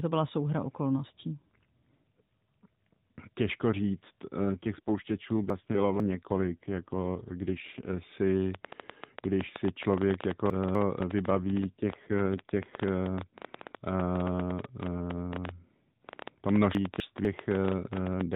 to byla souhra okolností? Těžko říct, těch spouštěčů bylo vlastně několik, jako když si když si člověk jako eh, vybaví těch, eh, těch eh, to množství těch,